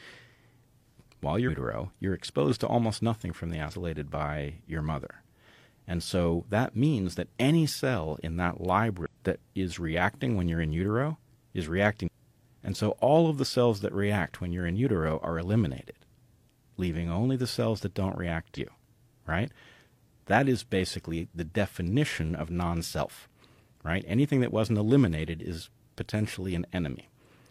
while you're utero, you're exposed to almost nothing from the insulated by your mother. And so that means that any cell in that library that is reacting when you're in utero is reacting And so all of the cells that react when you're in utero are eliminated, leaving only the cells that don't react you, right? That is basically the definition of non self, right? Anything that wasn't eliminated is potentially an enemy.